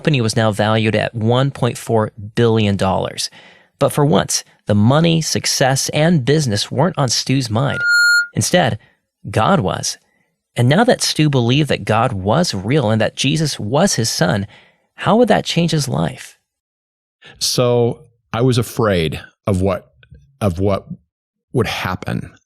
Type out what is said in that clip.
company was now valued at $1.4 billion. But for once, the money, success, and business weren't on Stu's mind. Instead, God was. And now that Stu believed that God was real and that Jesus was his son, how would that change his life? So I was afraid of what of what would happen.